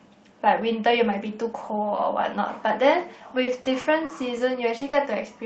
like winter you might be too cold or what not but then with different season you actually get to experience